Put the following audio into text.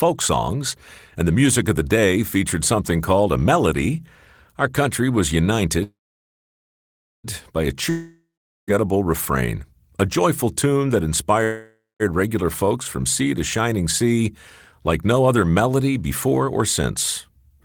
folk songs and the music of the day featured something called a melody, our country was united by a cheerful unforgettable refrain, a joyful tune that inspired regular folks from sea to shining sea like no other melody before or since.